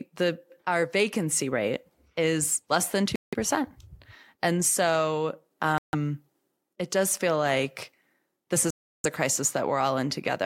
the, our vacancy rate is less than 2%. And so um, it does feel like this is a crisis that we're all in together,